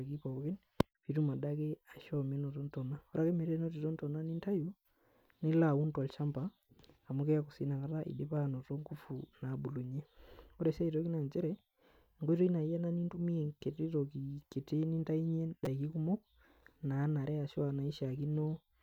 pookin pitum adake aishoo menoto ntona. ore ake metaa enotito ntona nintayu niloaun to lchamba amuu keeku sii inakata idipa aanoto nkufu naabulunye. ore sii aitoki naanchere, enkoitoi naaji ena nintumiya enkiti toki kiti nintayunye ndaiki kumok naanare ashuaa naaishaakino.